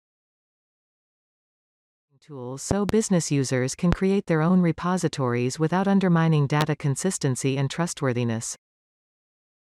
into self-service data engineering tools so business users can create their own repositories without undermining data consistency and trustworthiness.